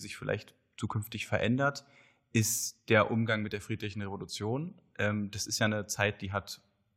sich vielleicht zukünftig verändert, ist der Umgang mit der friedlichen Revolution. Ähm, das ist ja eine Zeit, die hat